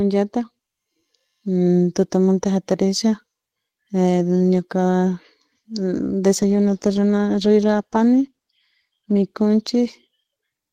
punchata tutamunta jatarisha ñuka desayunanata rrupakani mikunchik